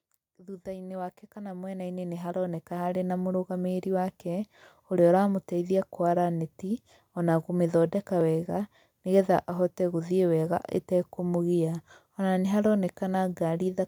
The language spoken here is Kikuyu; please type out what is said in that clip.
Thutha-inĩ wake kana mwena-inĩ nĩ haroneka hena mũrũgamĩrĩri wake, ũrĩa ũramũteithia kwara neti ona kũmĩthondeka wega nĩgetha ahote gũthiĩ wega ĩtekũmũgia. Ona nĩ haronekana ngari thaka